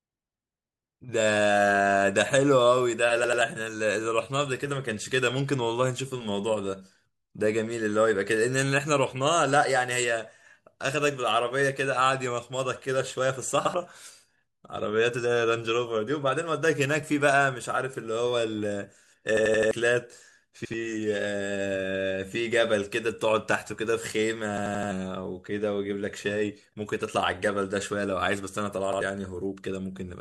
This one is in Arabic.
ده ده حلو قوي ده لا احنا اللي اللي رحناه قبل كده ما كانش كده ممكن والله نشوف الموضوع ده ده جميل اللي هو يبقى كده ان إن احنا رحناه لا يعني هي اخدك بالعربيه كده قعد يمخمضك كده شويه في الصحراء عربيات اللي هي رانج روفر دي وبعدين وداك هناك في بقى مش عارف اللي هو ال- آه، موتوسيكلات في آه، في جبل كده تقعد تحته كده في خيمة وكده ويجيب لك شاي ممكن تطلع على الجبل ده شوية لو عايز بس انا طلعت يعني هروب كده ممكن نبقى